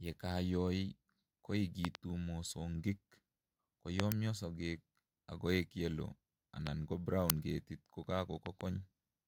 Ye kayoi koukitu mosongik, koyomyo sogek akoek yellow anan ko brown ketit kokakokony